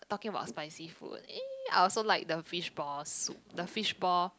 talking about spicy food eh I also like the fishball soup the fishball